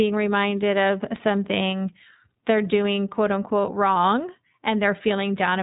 being reminded of something they're doing, quote unquote, wrong, and they're feeling down